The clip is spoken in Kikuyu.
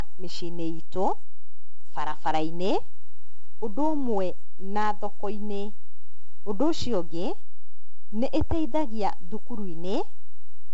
mĩciĩ-inĩ itũ, barabara-nĩ, ũndũ ũmwe na thoko-inĩ. Ũndũ ũcio ũngĩ nĩ ĩteithagia thukuru-inĩ,